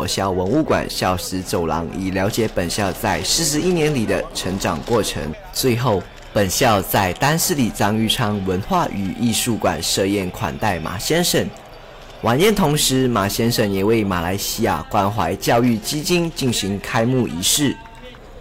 校文物馆校史走廊，以了解本校在四十一年里的成长过程。最后，本校在丹斯里张玉昌文化与艺术馆设宴款待马先生。晚宴同时，马先生也为马来西亚关怀教育基金进行开幕仪式。